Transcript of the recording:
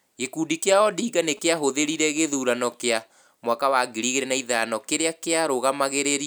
Gĩkundi kĩa Odinga nĩ kĩahũthĩrire gĩthurano kĩa 2005 kĩrĩa kĩarũgamagĩrĩrio